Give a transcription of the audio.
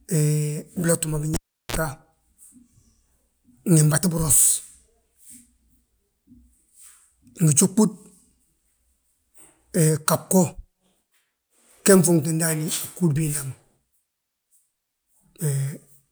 Hee bloti ma binyaa glíiga, ngi mbatubúros, ngi júɓud, he ghab go, ge nfuuŋti ndaani bgúd binda ma, he